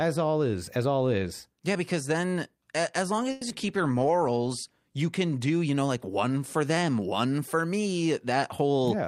as all is as all is. Yeah, because then as long as keep your morals, you can do you know like one for them, one for me. That whole yeah.